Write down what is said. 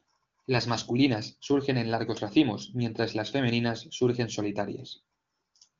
Las masculinas surgen en largos racimos, mientras las femeninas surgen solitarias.